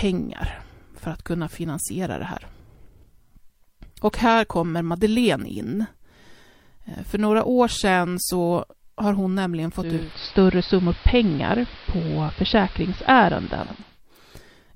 pengar för att kunna finansiera det här. Och här kommer Madeleine in. Eh, för några år sedan så har hon nämligen fått ut större summor pengar på försäkringsärenden.